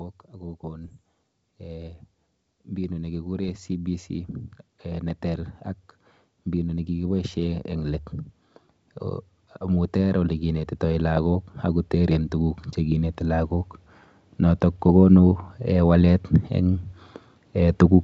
ak kokon um mbinu nekikure competence based curriculum ne ter ak mbinu nikikiboishe eng let amu ter olekinetitoi lagok ak koteren tuguk chekineti lagok nokok kokonu walet eng um tuguk